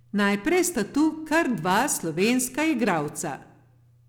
Najprej sta tu kar dva slovenska igralca.